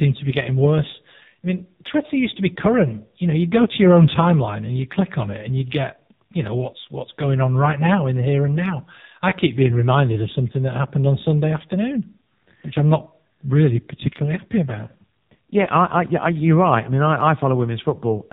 seem to be getting worse. I mean, Twitter used to be current. You know, you'd go to your own timeline and you'd click on it, and you'd get you know what's what's going on right now in the here and now. I keep being reminded of something that happened on Sunday afternoon, which I'm not really particularly happy about. Yeah, I, I, yeah, you're right. I mean, I, I follow women's football,